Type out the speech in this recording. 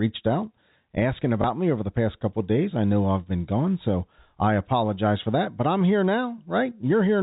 reached out asking about me over the past couple days. I know I've been gone, so I apologize for that. But I'm here now, right? You're here